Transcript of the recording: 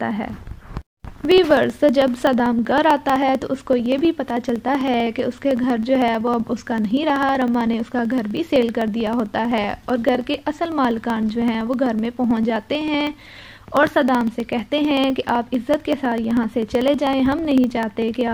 ہے ویورس جب صدام گھر آتا ہے تو اس کو یہ بھی پتہ چلتا ہے کہ اس کے گھر جو ہے وہ اب اس کا نہیں رہا رما نے اس کا گھر بھی سیل کر دیا ہوتا ہے اور گھر کے اصل مالکان جو ہیں وہ گھر میں پہنچ جاتے ہیں اور صدام سے کہتے ہیں کہ آپ عزت کے ساتھ یہاں سے چلے جائیں ہم نہیں چاہتے کہ